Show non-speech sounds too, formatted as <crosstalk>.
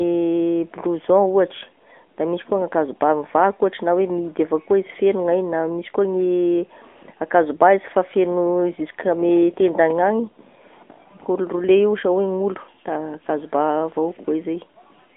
<hesitation> blouson ohatry, da misy gn'akanzo bà vaky ohatry na hoe mihidy avao koa izy feno gn'ainy na misy koa ny ankazo bà izy fa feno zisk'ame tendagn'any colle roulé io sha hoy olo da bà avao koa izay.